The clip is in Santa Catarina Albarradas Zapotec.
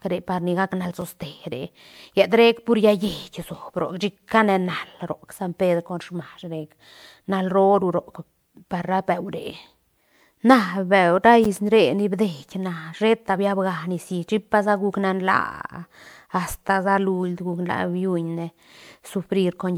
re par ni gac naal soste re llet rec pur llaä yeit soob roc chi cane nal roc san pedre con smash rec naal roo ru roc par ra beu re na beu ra is re ni bdie na sheta biab ga nicií chi pa sa guc nan laa asta sa luilt guc nlaa biun ne sufrir con